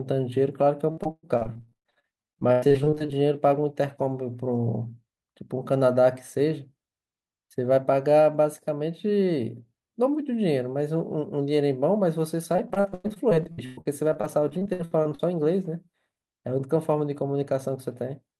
juntando dinheiro, claro que é um pouco caro. Mas você junta dinheiro, paga um intercâmbio para um, tipo, um Canadá que seja. Você vai pagar basicamente, não muito dinheiro, mas um, um, um dinheirinho bom, mas você sai praticamente fluente, bicho, porque você vai passar o dia inteiro falando só inglês, né? É a única forma de comunicação que você tem.